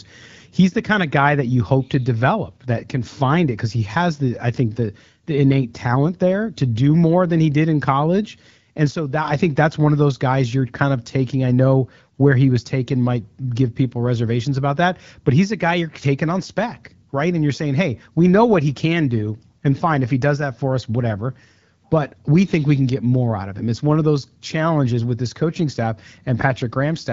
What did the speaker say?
he's the kind of guy that you hope to develop that can find it because he has the, I think, the, the innate talent there to do more than he did in college. And so that I think that's one of those guys you're kind of taking. I know where he was taken might give people reservations about that. But he's a guy you're taking on spec, right? And you're saying, hey, we know what he can do, and fine, if he does that for us, whatever. But we think we can get more out of him. It's one of those challenges with this coaching staff and Patrick Graham's